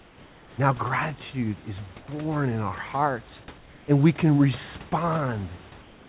Now gratitude is born in our hearts and we can respond